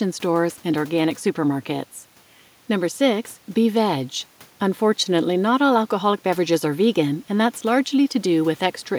stores and organic supermarkets. Number six, BeVeg. Unfortunately, not all alcoholic beverages are vegan, and that's largely to do with extra